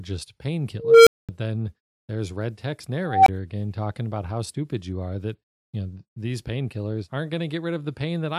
just painkillers. But then there's Red text narrator again talking about how stupid you are that. You know, these painkillers aren't going to get rid of the pain that